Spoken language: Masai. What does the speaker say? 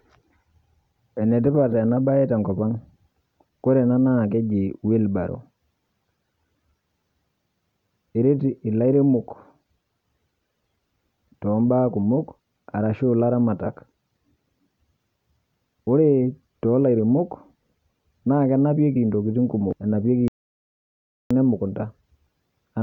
Enetipat ena baye tenkopang'. Ore ena naa keji wheelbarrow eret ilairemok too baa kumok arashu ilaramatak. Oree too lairemok naa kenapieki intokitin kumok, enapieki emukunta